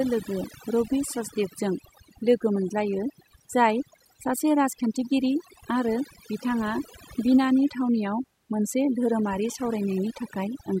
लोगो रबि सचदेबजों लोगो मोनज्लायो, जाय सासे राजखान्थिगिरि आरो बिथाङा बीनानि थावनियाव मोनसे धोरोमारि सावरायनायनि थाखाय